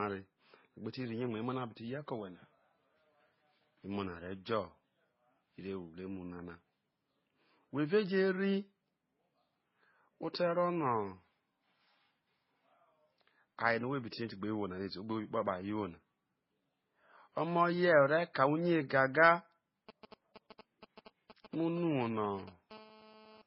omare whe gbe ti rri rie mu na iemono abiti je ye̱ ze̱ na, emo na re̱ jo̱ re wo uruemu na whe re je rri o̱ tero no̱ aye no̱ whe bi to̱ wo na dede obo no̱ who bi kpo ho̱ kpo aye wona omo ye̱ o̱ re̱ kai uye gaga umunuwou no̱